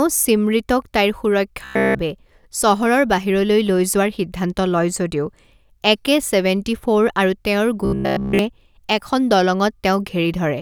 ছিমৰিতক তাইৰ সুৰক্ষাৰ বাবে চহৰৰ বাহিৰলৈ লৈ যোৱাৰ সিদ্ধান্ত লয় যদিও একে ছেভেণ্টী ফ'ৰ আৰু তেওঁৰ গুণ্ডাবোৰে এখন দলঙত তেওঁক ঘেৰি ধৰে।